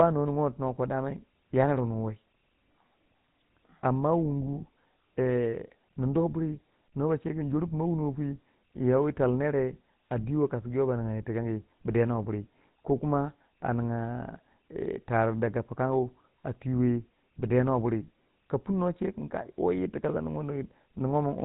ba nuwa ningyihwe pu dama nyammiri nwei, amno wundi buri ko kuma a ninga tau daga pukangi bu denuwa buri ka pinu ninwa nuwa chewi kin kai woyi irti kangi nuwa min